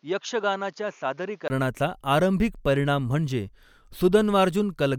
यक्षगानाच्या सादरीकरणाचा आरंभिक परिणाम म्हणजे, 'सुदन्वार्जुन